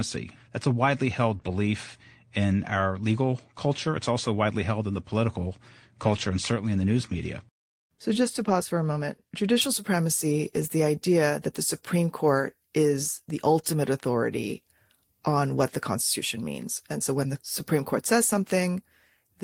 that's a widely held belief in our legal culture. It's also widely held in the political culture and certainly in the news media. So, just to pause for a moment, judicial supremacy is the idea that the Supreme Court is the ultimate authority on what the Constitution means. And so, when the Supreme Court says something, then